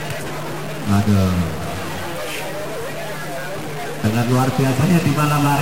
Aduh. Dengan luar biasanya di malam hari